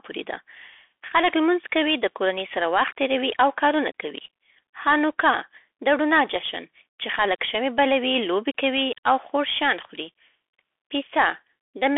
پورې ده. خلک لمونځ کوي، د کورنۍ سره وخت تېروي، او کار نه کوي. هانوکا د رڼا جشن، چې خلک شمعې بلوي، لوبې کوي، او خوږ شیان خوري. پېسح د